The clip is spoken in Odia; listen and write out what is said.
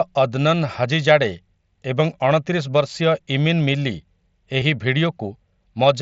ଅଦନନ୍ ହାଜିଜାଡେ ଏବଂଅଣତିରିଶ ବର୍ଷୀୟ ଇମିନ୍ ମିଲି ଏହି ଭିଡିଓକୁ